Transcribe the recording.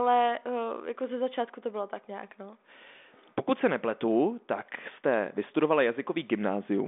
ale eh, jako ze začátku to bylo tak nějak, no. Pokud se nepletu, tak jste vystudovala jazykový gymnázium,